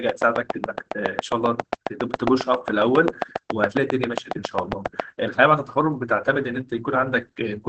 هتساعدك انك آه، ان شاء الله تب- تبوش اب في الاول وهتلاقي الدنيا مشيت ان شاء الله الحياه بعد التخرج بتعتمد ان انت يكون عندك آه، كل